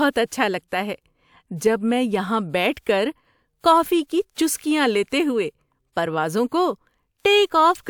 اچھا لگتا ہے جب میں یہاں بیٹھ کر کافی کی چسکیاں لیتے ہوئے پروازوں کو ٹیک آف